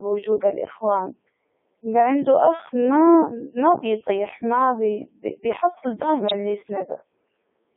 بوجود الأخوان ، اللى عنده اخ ما ما بيطيح ما بي بيحصل دايماً اللى يسنده